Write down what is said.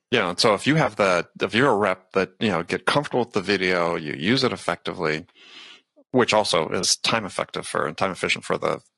yeah and so if you have that if you're a rep that you know get comfortable with the video you use it effectively which also is time effective for and time efficient for the